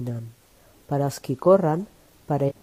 caminen; per als qui corren, pareixen